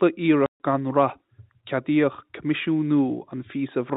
iarracht gan rath, ceadaíodh coimisiúnú an phíosa